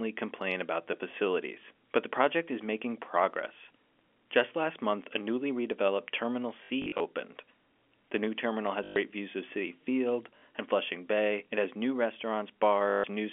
complain about the facilities. But the project is making progress. Just last month, a newly redeveloped Terminal C opened. The new terminal has great views of Citi Field, and Flushing Bay. It has new restaurants, bars,